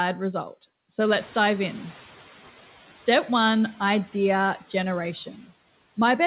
result. So let's dive in. Step one idea generation. My